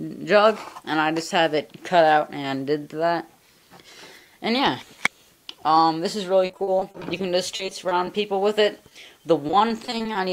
jug, and I just have it cut out and did that. And yeah, um, this is really cool. You can just chase around people with it. The one thing I need